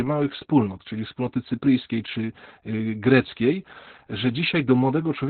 małych wspólnot, czyli wspólnoty cypryjskiej czy y, greckiej, że dzisiaj do młodego człowieka